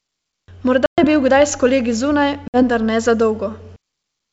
Morda bil kdaj s kolegi zunaj, vendar ne za dolgo.